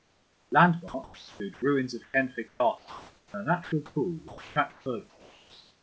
Landmarks include ruins of Kenfig Castle, and a natural pool which attracts birdwatchers.